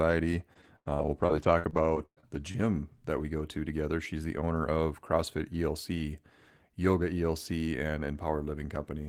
anxiety. Uh, we'll probably talk about the gym that we go to together. She's the owner of CrossFit ELC, Yoga ELC, and Empowered Living Company.